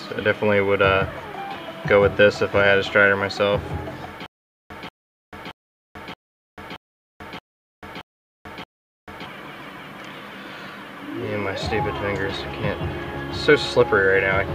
I definitely would uh, go with this if I had a strider myself. my stupid fingers. I can't. It's so slippery right now. I